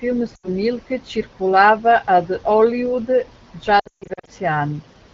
film su Milk circolava ad Hollywood già da diversi anni.